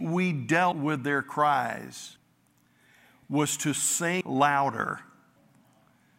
we dealt with their cries was to sing louder